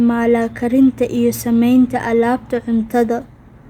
isticmaalaa karinta iyo samaynta alaabta cuntada.